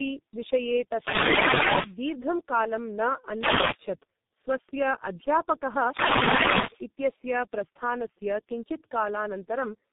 विषये तस्य रुचिः दीर्घं कालम् न अन्वगच्छत्, स्वस्य अध्यापकः ब्रूक्स् इत्यस्य प्रस्थानस्य किञ्चित्कालानन्तरं